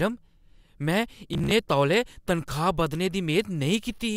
में इन्ने तौले तनखाह् बधने दी मेद नेईं कीती